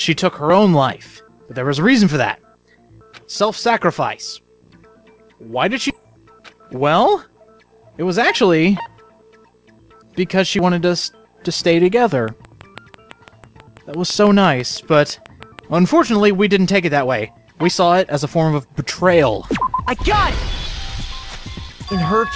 she took her own life. But there was a reason for that self sacrifice. Why did she Well, it was actually because she wanted us to stay together. That was so nice, but unfortunately, we didn't take it that way. We saw it as a form of betrayal. I got it! In her